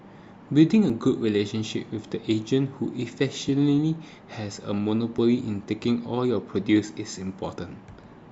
building a good relationship with the agent who efficiently has a monopoly in taking all your produce is important